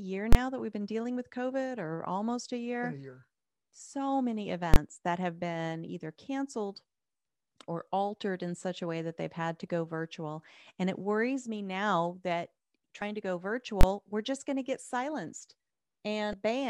year now that we've been dealing with COVID or almost a year? A year. So many events that have been either canceled or altered in such a way that they've had to go virtual. And it worries me now that trying to go virtual, we're just going to get silenced and banned